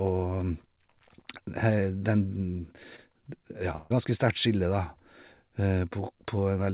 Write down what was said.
Og den dn d ja, det er ganske sterkt skille, da, på k på en